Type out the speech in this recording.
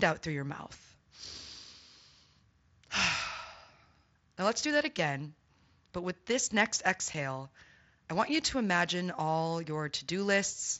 out through your mouth. Now let's do that again, but with this next exhale, I want you to imagine all your to do lists,